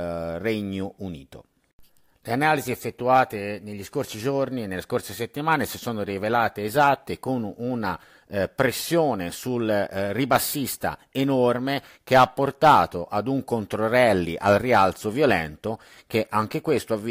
eh, Regno Unito. Le analisi effettuate negli scorsi giorni e nelle scorse settimane si sono rivelate esatte con una eh, pressione sul eh, ribassista enorme che ha portato ad un controrelli al rialzo violento che anche questo ha